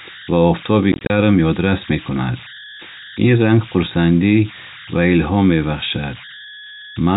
ва офтоби гарм ёдрас мекунад. Ин ранг хурсандӣ ва илҳом мебахшад. Ман